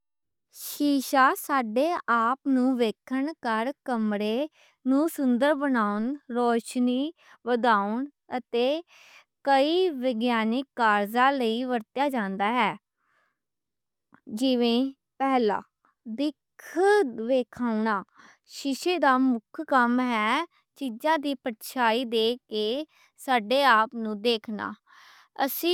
شیشا سبھے اپݨوں ویکھن، کمرے نوں سندر بناؤن، روشنی وداؤن اتے کئی وگیانک تے یوگک کارجاں لئی ورتیا جاندا ہے۔ جویں پہلا، پڑچھائیں ویکھاؤنا۔ شیشے دا مک کام ہے، چیزاں دی پڑچھائیں دے کے ساڈے اپݨوں ویکھنا۔ اسی